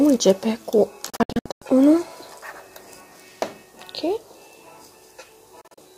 începe cu varianta 1. Ok.